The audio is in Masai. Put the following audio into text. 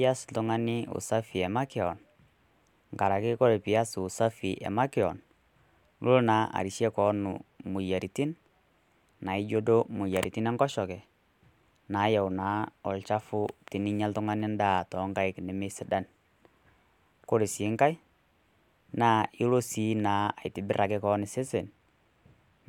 oltung'ani usafi e makewan, enkaraki ore pee ias usafi e makeon, ilo naa arishie keon imoyiaritin, naijo duo imoyiaritin enkoshoke nayau naa olchafu teninya oltung'ani endaa o nkaik nee sidan. Kore sii nkai, naa ilo sii naa aitobiraki keon osesen